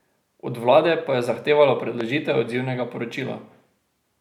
Od vlade pa je zahtevalo predložitev odzivnega poročila.